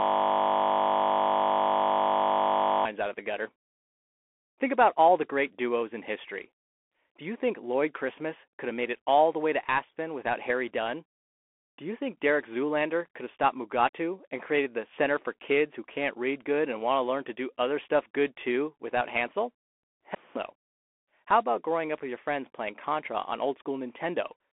minds out of the gutter. Think about all the great duos in history. Do you think Lloyd Christmas could have made it all the way to Aspen without Harry Dunn? Do you think Derek Zoolander could have stopped Mugatu and created the Center for Kids Who Can't Read Good and Want to Learn to Do Other Stuff Good Too without Hansel? Hell no. How about growing up with your friends playing Contra on old school Nintendo?